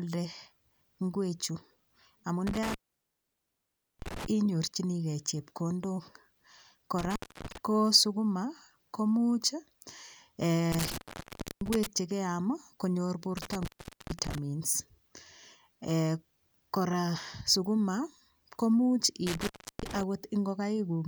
ngewechu amu inyorchigei chepkondok kora ko sukuma komuch chekeam konyor vitamins kora sukuma komuch akot ngokaikuk